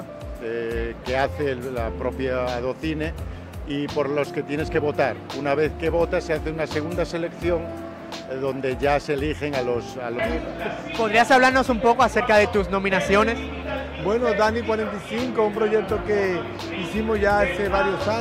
eh, que hace la propia Adocine y por los que tienes que votar. Una vez que votas se hace una segunda selección donde ya se eligen a los... A los... ¿Podrías hablarnos un poco acerca de tus nominaciones? Bueno, Dani 45, un proyecto que hicimos ya hace varios